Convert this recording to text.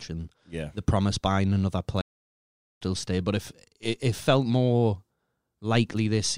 and yeah, the promise buying another player, still stay. But if it, it felt more likely this